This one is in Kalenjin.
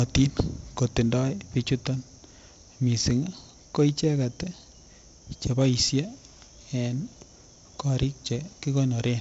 kotindoo bichuton missing ii ko icheket cheboisie en korik chekikonoren